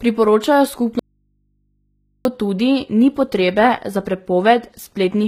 Priporočajo skupno tudi ni potrebe za prepoved spletnih